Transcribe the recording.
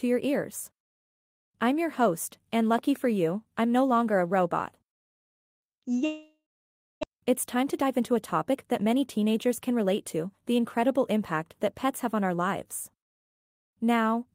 to your ears. I'm your host, and lucky for you, I'm no longer a robot. Yay! It's time to dive into a topic that many teenagers can relate to the incredible impact that pets have on our lives. Now,